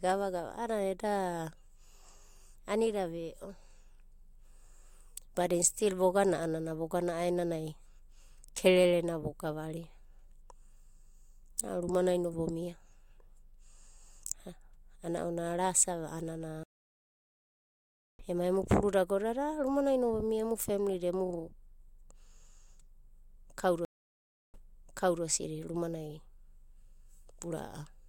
gavagava anana eda anida ve'o, badina stil vogana a'ana a'aenanai kererena vogavara. Ana ounanai rumanai no vomia ana ounana arasa a'anana ema emu pururna agonana, rumanai no vomia femlida emu kauda osidi rumanai vura'a.